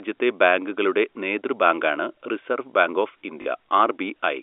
രാജ്യത്തെ ബാങ്കുകളുടെ നേതൃബാങ്കാണ് reserve bank of India R B I.